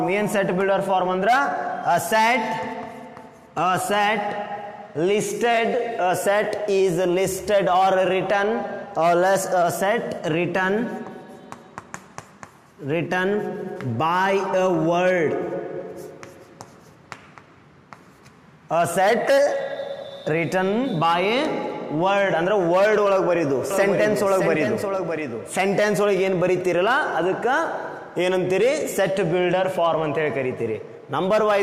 mean set builder form andre a set a set listed a set is listed or written or less a set written written by a word a set written by a word andre word olage barido sentence olage barido sentence olige en barithiral a ಏನಂತೀರಿ set builder form ಅಂತೇಳಿ ಕರಿತೀರಿ number wise